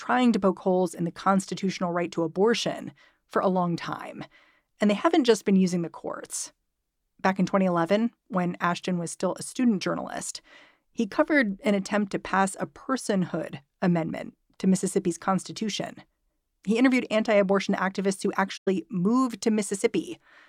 trying to poke holes in the constitutional right to abortion for a long time, and they haven't just been using the courts. Back in 2011, when Ashton was still a student journalist, he covered an attempt to pass a personhood amendment to Mississippi's constitution. He interviewed anti abortion activists who actually moved to Mississippi,